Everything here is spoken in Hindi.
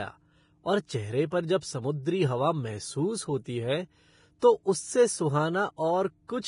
और चेहरे पर जब समुद्री हवा महसूस होती है तो उससे सुहाना और कुछ